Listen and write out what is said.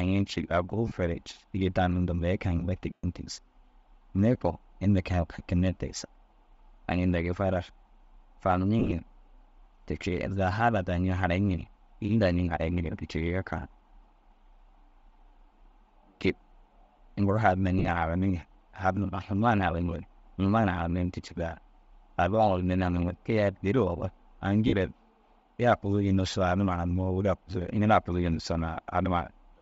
Niima buru dii ginna dîri te kee